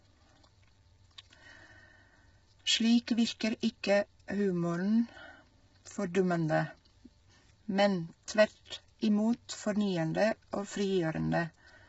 Slik virker ikke humoren fordummende, men tvert imot fornyende og frigjørende,